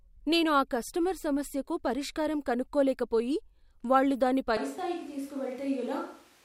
నేను ఆ కస్టమర్ సమస్యకు పరిష్కారం కనుక్కోలేకపోయి, వాళ్ళు దాన్ని పైస్థాయికి తీసుకు వెళ్తే ఎలా?